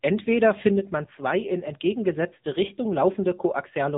Entweder findet man zwei in entgegengesetzte Richtung laufende koaxiale